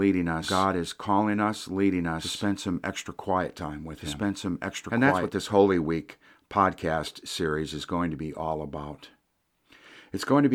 God is calling us, leading us to spend some extra quiet time with Him. And that's what this Holy Week podcast series is going to be all about. It's going to